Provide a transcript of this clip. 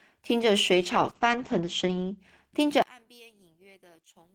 听着水草翻腾的声音。听着岸边隐约的虫鸣